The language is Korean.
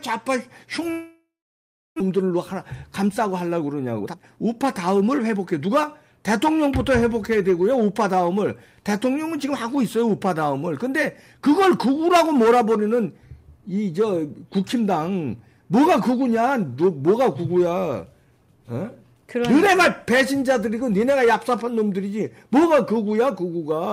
좌파 흉내를 놈들로 하나 감싸고 하려고 그러냐고. 다 우파 다음을 회복해. 누가? 대통령부터 회복해야 되고요. 우파다움을. 대통령은 지금 하고 있어요. 우파다움을. 근데 그걸 극우라고 몰아버리는 이 저 국힘당 뭐가 극우냐? 너, 뭐가 극우야? 어? 그러니까. 너네가 배신자들이고 너네가 얍삽한 놈들이지 뭐가 극우야 극우가